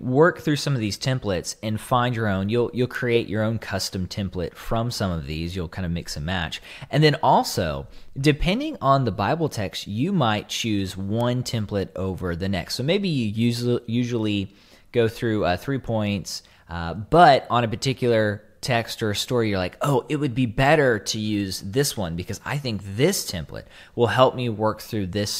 work through some of these templates and find your own, you'll you'll create your own custom template from some of these. You'll kind of mix and match, and then also depending on the Bible text, you might choose one template over the next. So maybe you usually usually go through uh, three points, uh, but on a particular text or a story, you're like, oh, it would be better to use this one because I think this template will help me work through this